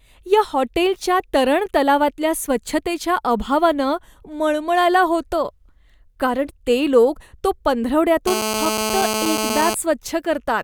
या हॉटेलच्या तरण तलावातल्या स्वच्छतेच्या अभावानं मळमळायला होतं, कारण ते लोक तो पंधरवड्यातून फक्त एकदाच स्वच्छ करतात.